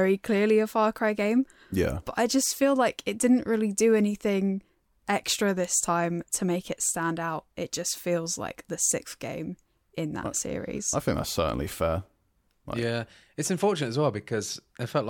clearly a far cry game yeah but i just feel like it didn't really do anything extra this time to make it stand out. It just feels like the sixth game in that I, series. I think that's certainly fair. Like, yeah, it's unfortunate as well because it felt